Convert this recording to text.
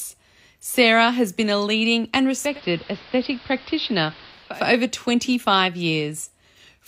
Sarah has been a leading and respected aesthetic practitioner for over 25 years.